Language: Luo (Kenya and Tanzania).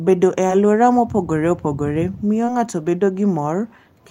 Bedo e alwora mopogore opogre miyo ng'ato bedo gi mor